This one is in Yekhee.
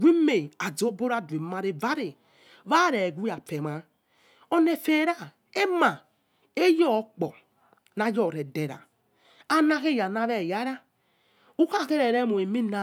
ime azobora chumare vare ware ghue afemai olefera ema aiy okpo ha yore dera. Auaghe yana eyana ukha ghere moimino